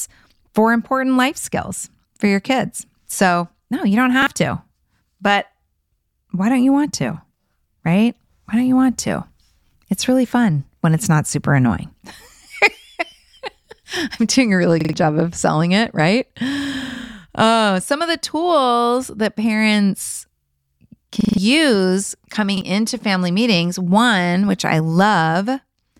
for important life skills for your kids. So, no, you don't have to. But why don't you want to? Right? Why don't you want to? It's really fun when it's not super annoying. I'm doing a really good job of selling it, right? Oh, some of the tools that parents can use coming into family meetings. One, which I love,